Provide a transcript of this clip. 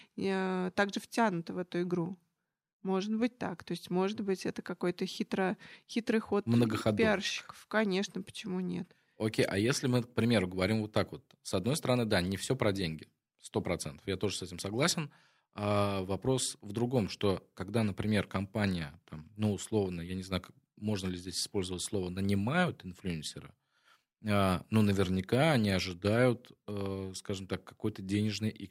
э, также втянуты в эту игру, может быть так, то есть может быть это какой-то хитро хитрый ход пиарщиков, конечно, почему нет? Окей, а если мы, к примеру, говорим вот так вот, с одной стороны, да, не все про деньги, сто процентов, я тоже с этим согласен, а вопрос в другом, что когда, например, компания, там, ну, условно, я не знаю, можно ли здесь использовать слово, нанимают инфлюенсера, ну наверняка они ожидают, э, скажем так, какой-то денежный